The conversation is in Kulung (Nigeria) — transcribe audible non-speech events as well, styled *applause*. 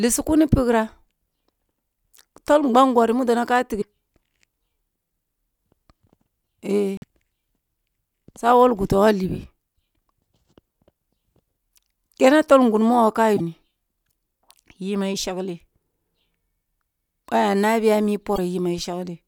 lissi *unintelligible* ke tighe eh sawol gotogoh libi, kene tol ngun mogoh ka yuni yima i shagleh boh aya nabiya a mi poro yi ma bo ma i shagle,